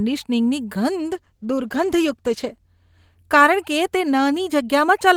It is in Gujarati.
કન્ડીશનીંગની ગંધ દુર્ગંધયુક્ત છે કારણ કે તે નાની જગ્યામાં